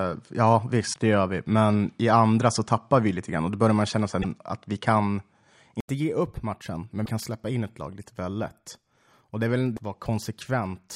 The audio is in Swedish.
här, ja visst, det gör vi, men i andra så tappar vi lite grann och då börjar man känna så att vi kan, inte ge upp matchen, men kan släppa in ett lag lite väl lätt. Och det är väl, vara konsekvent